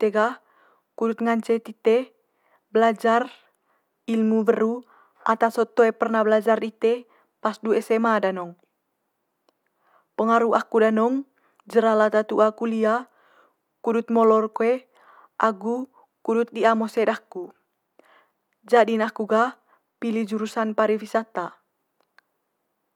gah kudut ngance tite belajar ilmu weru ata sot toe perna belajar dite pas du SMA danong. Pengaru aku danong jera lata tua kulia kudut molor koe agu kudut di'a mose daku, jadi'n aku gah pili jurusan pariwisata.